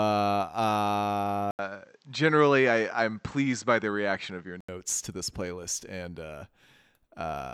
uh, generally, I, I'm pleased by the reaction of your notes to this playlist, and uh, uh,